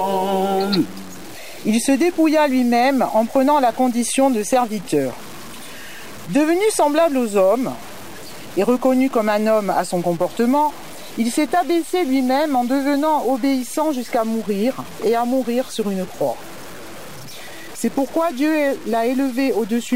Il se dépouilla lui-même en prenant la condition de serviteur. Devenu semblable aux hommes, et reconnu comme un homme à son comportement, il s'est abaissé lui-même en devenant obéissant jusqu'à mourir et à mourir sur une croix. C'est pourquoi Dieu l'a élevé au-dessus